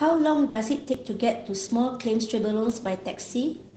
how long does it take to get to Small Claims Tribunals by taxi